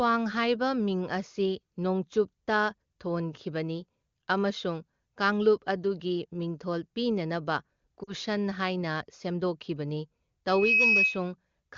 ꯍꯥꯢꯕ ꯃꯤꯡ ꯑꯁꯤ ꯅꯣꯡꯆꯨꯞꯇ ꯊꯣꯟꯈꯤꯕꯅꯤ ꯑꯃꯁꯨꯡ ꯀꯥꯡꯂꯨꯞ ꯑꯗꯨꯒꯤ ꯃꯤꯡꯊꯣꯜ ꯄꯤꯅꯅꯕ ꯀꯨꯁꯟ ꯍꯥꯏꯅ ꯁꯦꯝꯗꯣꯛꯈꯤꯕꯅꯤ, ꯇꯧꯏꯒꯨꯝꯕꯁꯨꯡ